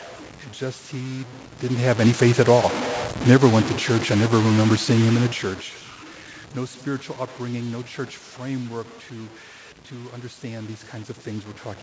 it just he didn't have any faith at all. Never went to church. I never remember seeing him in a church. No spiritual upbringing, no church framework to to understand these kinds of things we're talking